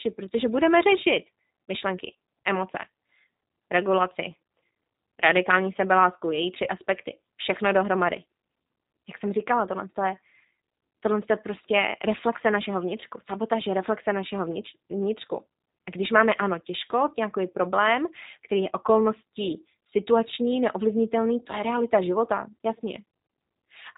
protože budeme řešit myšlenky, emoce, regulaci, radikální sebelásku, její tři aspekty, všechno dohromady. Jak jsem říkala, tohle je tohle je prostě reflexe našeho vnitřku. Sabotáž je reflexe našeho vnitř, vnitřku. A když máme, ano, těžkost, nějaký problém, který je okolností situační, neovlivnitelný, to je realita života, jasně.